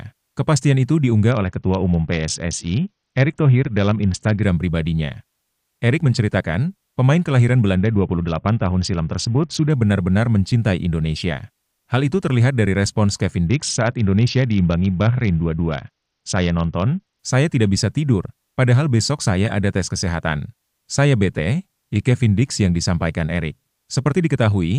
Kepastian itu diunggah oleh Ketua Umum PSSI, Erick Thohir dalam Instagram pribadinya. Erick menceritakan, pemain kelahiran Belanda 28 tahun silam tersebut sudah benar-benar mencintai Indonesia. Hal itu terlihat dari respons Kevin Dix saat Indonesia diimbangi Bahrain 2 Saya nonton, saya tidak bisa tidur, padahal besok saya ada tes kesehatan. Saya bete, I ya Kevin Dix yang disampaikan Erik. Seperti diketahui,